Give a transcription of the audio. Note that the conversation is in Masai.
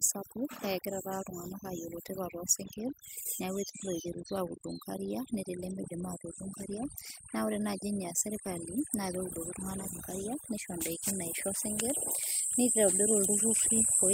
meesapuk kake egira taata iltung'anak aayiolou tipat oo sinkirr, neeku etii iloiterutua aaudu inkariak, netii ilemeidim aatuudu inkariak naa ore naaji eniaas sirkali naa pee eudoki iltung'anak inkarrak neisho indaiki naaisho isinkirr, nitobiru ilturruri